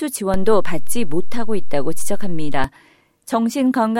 지원도 받지 못하고 있다고 지적합니다. 정신건강